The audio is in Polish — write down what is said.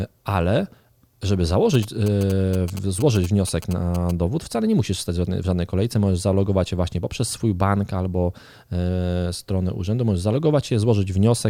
ale żeby założyć, e, złożyć wniosek na dowód, wcale nie musisz stać w żadnej kolejce. Możesz zalogować się właśnie poprzez swój bank albo e, stronę urzędu. Możesz zalogować się, złożyć wniosek